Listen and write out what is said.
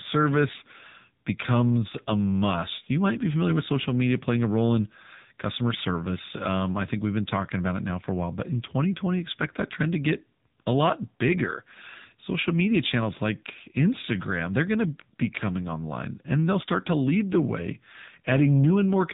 service becomes a must. You might be familiar with social media playing a role in customer service. Um, I think we've been talking about it now for a while, but in 2020, expect that trend to get a lot bigger. Social media channels like Instagram, they're going to be coming online and they'll start to lead the way, adding new and more